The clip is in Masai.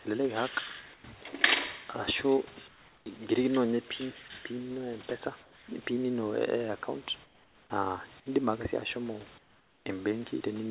elek eihack arashu kirikino ninye pin eempesa aa indim ake sii ashomo benki tenemiyiolo